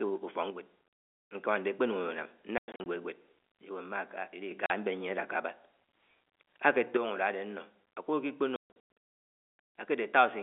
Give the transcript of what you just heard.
ùfọkñwed nkámá ndé ekpénúng énám nlase nwed-nwed anye aben nyien adáka Aba. Akětọñgo urúa adé ánọ, àkúk ‘Ikiapónó akédétáusin